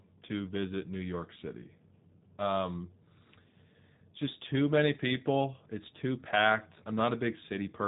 to visit New York City. Um, just too many people. It's too packed. I'm not a big city